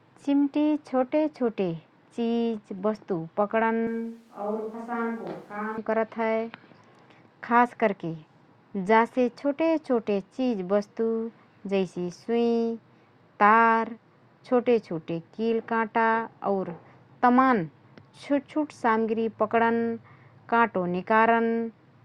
चिमटी छोटे छोटे चिझ वस्तु पकडन और फसानको काम करत हए । खास करके जासे छोटे छोटे चिझ वस्तु जैसि: सुई, तार, छोटे छोटे किल काँटा और तमान छुट छुट सामग्री पकडन, काँटो निकारंन